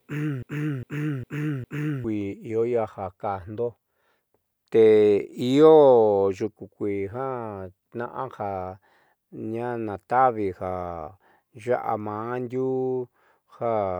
kuii io iiaja kajndo te io yuku kuii ja tnaá jañana taavi ja ya'a maá ndiuuja